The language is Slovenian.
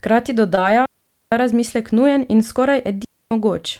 Hkrati dodaja, ta razmislek nujen in skoraj edini mogoč.